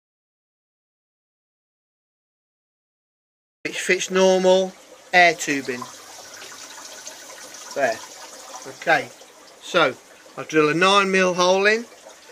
which fits normal air tubing. There. Okay, so I drill a 9mm hole in